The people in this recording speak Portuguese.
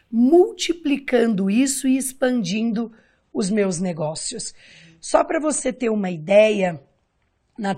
multiplicando isso e expandindo os meus negócios. Só para você ter uma ideia,